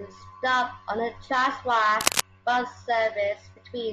is a stop on the Transwa bus service between